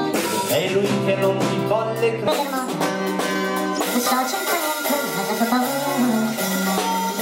è lui che non ti volle creder morto tu so cercare ancora la tua paura